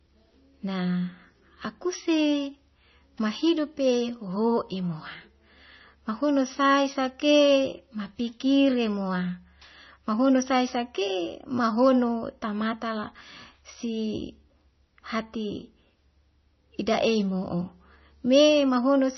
na akuse mahidup pe hoho'e moa mahono sai sa ke mapikire moa mahono sae sake mahono tamata la' si hati ida'e mo'o me mahono